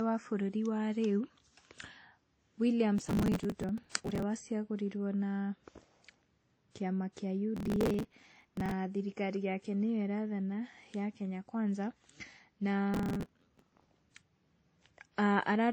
wa bũrũri wa rĩu William Samoei Ruto, ũrĩa wacagũrirwo na kĩama kĩa UDA. Na thirikari yake nĩyo ĩrathana ya Kenya Kwanza. Na